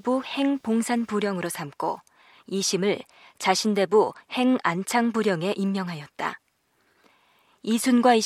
행봉산부령으로 삼고 이심을 자신대부 행안창부령에 임명하였다. 이순과